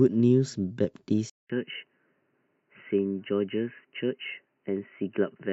Good News Baptist Church Saint George's Church and Siglap